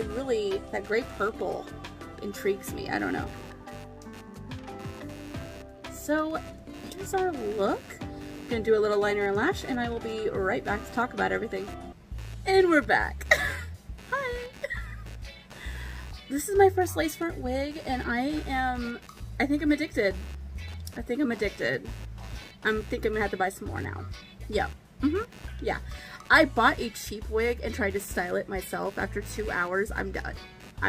really, that gray purple intrigues me, I don't know. So here's our look. I'm gonna do a little liner and lash and I will be right back to talk about everything. And we're back. This is my first lace front wig and I am, I think I'm addicted. I think I'm addicted. I'm thinking I'm gonna have to buy some more now. Yeah, mm -hmm. yeah. I bought a cheap wig and tried to style it myself. After two hours, I'm done. I